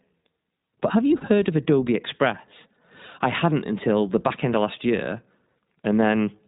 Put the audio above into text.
But have you heard of Adobe Express? I hadn't until the back end of last year, and then,